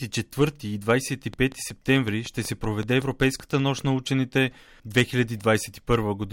24 и 25 септември ще се проведе Европейската нощ на учените 2021